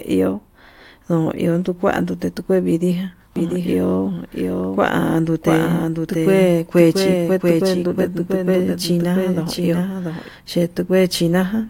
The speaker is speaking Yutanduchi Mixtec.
iho ndon kue tuku tande kue vidi jan kue iho, kuan ndute tu kue kuechi tukue tinajan ndo iho xhekue chinajan